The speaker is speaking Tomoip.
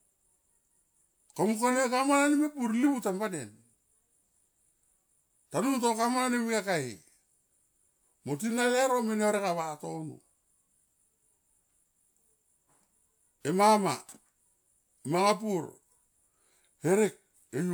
ko mung kone govman ani mepur livu tam ba den tanun to govman ani kakae monti na leuro mene horek a vatano ei mama manga pur e herek e